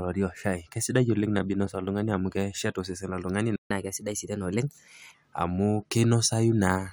shoori o shai keisidai eleng' nabo einos oltung'ani amu, keshet osesen loltung'ani, naake sidai sii tena oleng' amu keinosayu naa